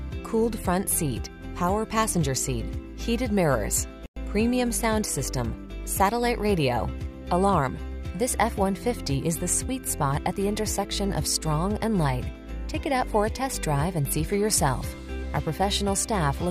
cooled front seat, power passenger seat, heated mirrors, premium sound system, satellite radio, alarm. This F-150 is the sweet spot at the intersection of strong and light. Take it out for a test drive and see for yourself. Our professional staff